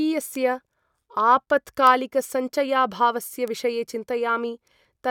स्वकीयस्य आपत्कालिकसञ्चयाभावस्य विषये चिन्तयामि